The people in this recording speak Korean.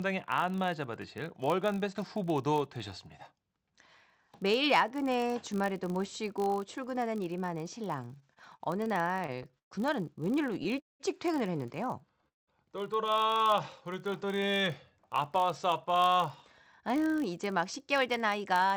상당의 안마자 받으실 월간 베스트 후보도 되셨습니다. 매일 야근에 주말에도 못 쉬고 출근하는 일이 많은 신랑. 어느 날, 그날은 웬일로 일찍 퇴근을 했는데요. 똘똘아, 우리 똘똘이. 아빠 왔어, 아빠. 아유, 이제 막 10개월 된 아이가